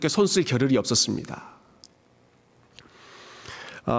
손쓸 겨를이 없었습니다. 아,